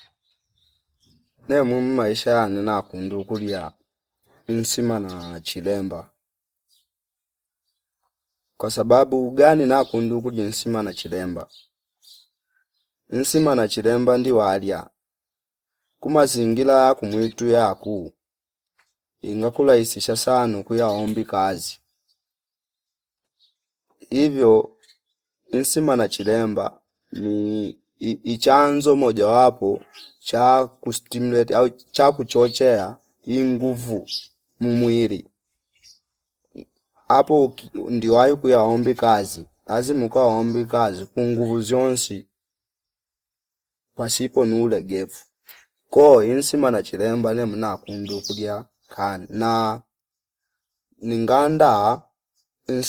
Nemum maisha ane naku ndukulia insima na chilemba kwasababu gani nakundi kujinsima na chilemba insima na chilemba ndiwalia kuma zingira ya kumwitu yaku inga kurahisisha sano kuyaombi kazi ivyo insima na chilemba ni ii- ichanzo moja wapo cha kustimuleti cha kuchochechea inguvu mmwili apo uki ndiwayo kuyaombi kazi azi mukaombi kazi kunguvu zionsi kwasiko nu legevu ko insima na chilemba nemna kundu kulia kani na ninganda